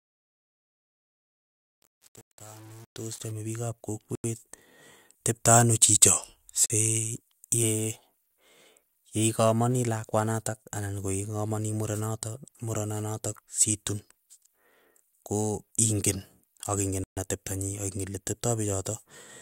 tos chii ne kararan tos teptaano tos chame piik ab kokwet, teptoo anoo chichoo sii yeikamani lakwanatak anan ko yeikamani murenotok murananatok si tun. Ko ingen aking'en atepto nyii akingen, leteptoo pichoto